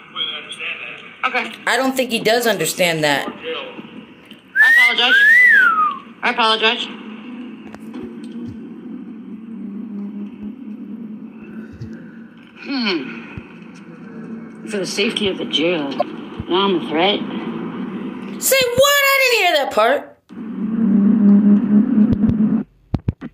completely understand that. Okay. I don't think he does understand that. I apologize. I apologize. Hmm for the safety of the jail. Now I'm a threat. Say what? I didn't hear that part.